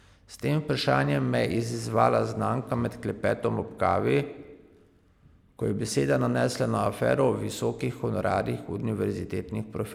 S tem vprašanjem me je izzvala znanka med klepetom ob kavi, ko je beseda nanesla na afero o visokih honorarjih univerzitetnih